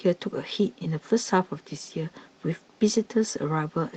here took a hit in the first half of this year with visitors arrivals